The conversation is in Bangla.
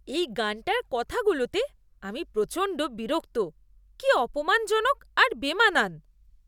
এই গানটার কথাগুলোতে আমি প্রচণ্ড বিরক্ত। কি অপমানজনক আর বেমানান!